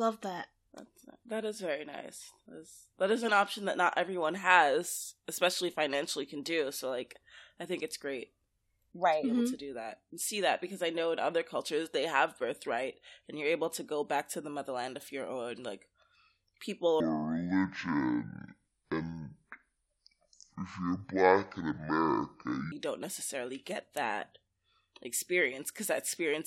love that. That's, that is very nice. That is, that is an option that not everyone has, especially financially, can do. So, like, I think it's great right to be able mm-hmm. to do that and see that because i know in other cultures they have birthright and you're able to go back to the motherland of your own like people or religion and if you're black in america you don't necessarily get that experience because that experience